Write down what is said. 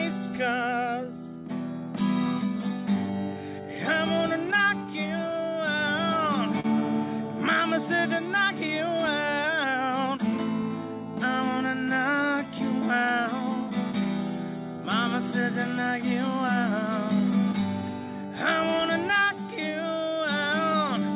Come monster to knock you out. I wanna knock you out.